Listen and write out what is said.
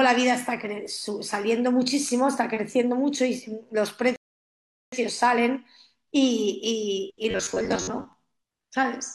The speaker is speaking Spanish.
la vida está cre- su- saliendo muchísimo, está creciendo mucho y si, los precios salen y, y- y los sueldos no, ¿sabes?